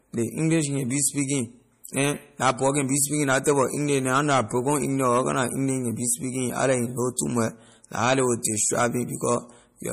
ley english he can be speaking la boy can be speaking la type of english neh I na know la broken english or la what kind na english he can be speaking he act like he know too much la how ley will describe me because your